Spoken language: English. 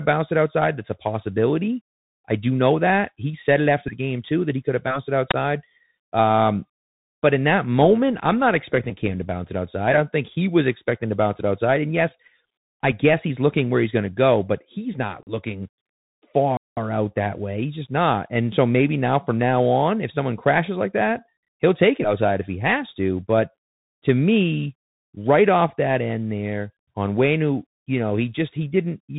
have bounced it outside. That's a possibility. I do know that. He said it after the game, too, that he could have bounced it outside. Um, but in that moment, I'm not expecting Cam to bounce it outside. I don't think he was expecting to bounce it outside. And yes, I guess he's looking where he's going to go, but he's not looking far are out that way. He's just not. And so maybe now from now on, if someone crashes like that, he'll take it outside if he has to. But to me, right off that end there Onwenu, you know, he just he didn't,